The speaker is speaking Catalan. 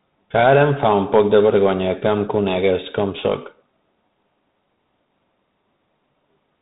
Que ara em fa un poc de vergonya que em conegues com sóc.